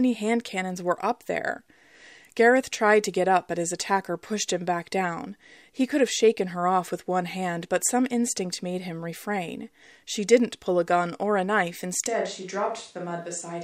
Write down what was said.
many hand cannons were up there? Gareth tried to get up, but his attacker pushed him back down. He could have shaken her off with one hand, but some instinct made him refrain. She didn't pull a gun or a knife, instead, she dropped to the mud beside